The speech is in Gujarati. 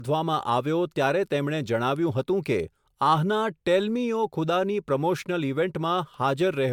સાધવામાં આવ્યો, ત્યારે તેમણે જણાવ્યું હતું કે, Ahana Tell Me O Khuda ની પ્રમોશનલ ઈવેન્ટમાં, હાજર